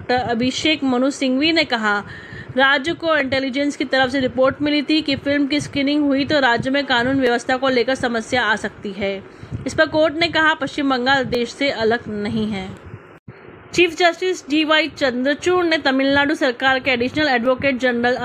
अभिषेक मनु सिंघवी ने कहा राज्य को इंटेलिजेंस की तरफ से रिपोर्ट मिली थी कि फिल्म की स्क्रीनिंग हुई तो राज्य में कानून व्यवस्था को लेकर समस्या आ सकती है इस पर कोर्ट ने कहा पश्चिम बंगाल देश से अलग नहीं है chief justice D Y Chandrachud ने तमिलनाडु सरकार के एडिशनल एडवोकेट जनरल